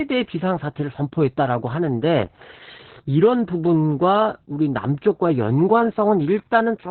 비상사태를 선포했다라고 하는데 이런 부분과 우리 남쪽과 연관성은 일단은